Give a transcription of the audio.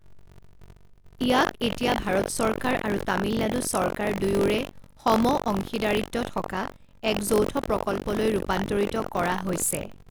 ইয়াক এতিয়া ভাৰত চৰকাৰ আৰু তামিলনাডু চৰকাৰ দুয়োৰে সমঅংশীদাৰিত্ব থকা এক যৌথ প্ৰকল্পলৈ ৰূপান্তৰিত কৰা হৈছে।